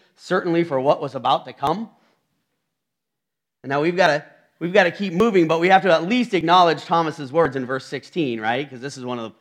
certainly for what was about to come. And now we've got to we've got to keep moving, but we have to at least acknowledge Thomas's words in verse 16, right? Because this is one of the